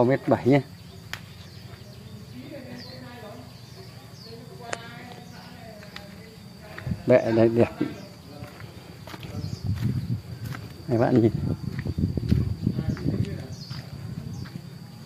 mét bảy nhé, bẹ đẹp, đẹp các bạn nhìn